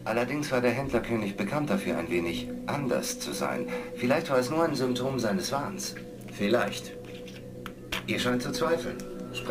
Allerdings war der Händlerkönig bekannt dafür, ein wenig anders zu sein. Vielleicht war es nur ein Symptom seines Wahns. Vielleicht. Ihr scheint zu zweifeln. Sprecht